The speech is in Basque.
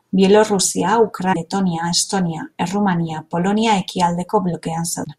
Bielorrusia, Ukraina, Letonia, Estonia, Errumania, Polonia ekialdeko blokean zeuden.